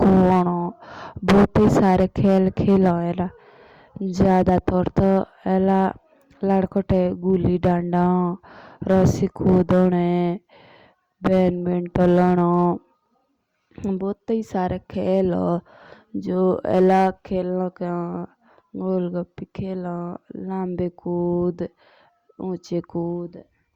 बेन बंटान होनो। या जदातर तो लड़कोटे गुली डंडा होनो या बहुत सारा खेल खेले जाते हैं।